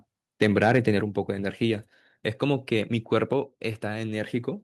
temblar y tener un poco de energía. Es como que mi cuerpo está enérgico